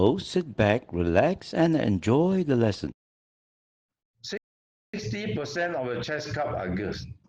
sit back, relax and enjoy the lesson. 60% of the chess cup are girls